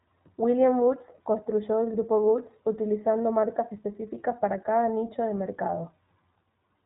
William Rootes construyó el Grupo Rootes utilizando marcas específicas para cada nicho de mercado.